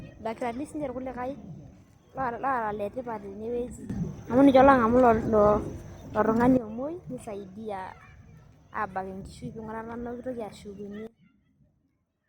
ildakirini siinche irkulikai loora iletipat tenewueji amu ninche oong'amu ilo tung'ani omuoi nisaidia abak enkishui aing'uraa ena kitoki ashukunyie.